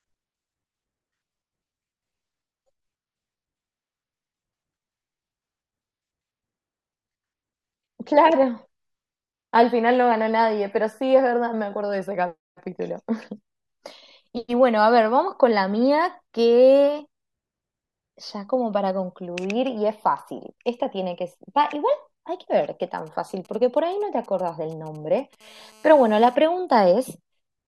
Claro, al final no ganó nadie, pero sí es verdad, me acuerdo de ese capítulo. Y bueno, a ver, vamos con la mía, que Ya como para concluir, y es fácil. Esta tiene que... va, igual hay que ver qué tan fácil, porque por ahí no te acordás del nombre. Pero bueno, la pregunta es,